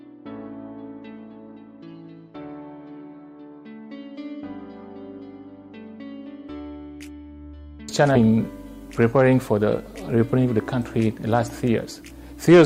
China been preparing for the representing the country last three years. Three years